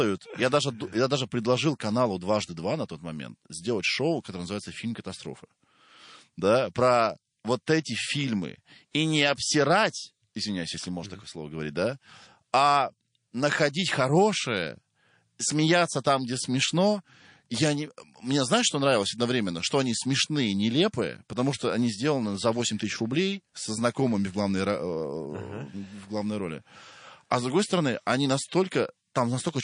Я даже, я даже предложил каналу «Дважды два» на тот момент сделать шоу, которое называется «Фильм катастрофы». Да, про вот эти фильмы. И не обсирать, извиняюсь, если можно такое слово говорить, да, а находить хорошее, смеяться там, где смешно, я не... Мне знаешь, что нравилось одновременно? Что они смешные, нелепые, потому что они сделаны за 8 тысяч рублей со знакомыми в главной, uh-huh. в главной роли. А с другой стороны, они настолько, там настолько